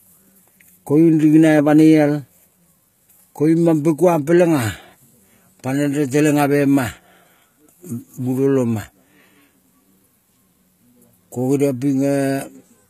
Koiung rigina banela koiung mampe kuang pelenga paneng renteleng avema bunol oma-a ko geniong ping